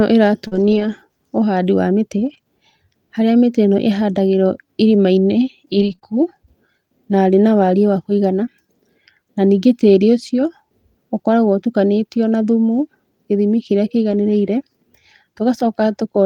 ĩratuonia ũhandi wa mĩtĩ, harĩa mĩtĩ ĩno ĩhandagĩrwo irima-inĩ iriku, na rĩna wariĩ wa kwĩgana. Na ningĩ tĩĩri ũcio ũkoragwo ũtukanĩtio na thumu gĩthimi kĩrĩa kĩiganĩrĩire. Tũgacoka